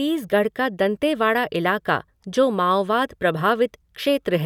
छत्तीसगढ़ का दंतेवाड़ा इलाक़ा, जो माओवाद प्रभावित क्षेत्र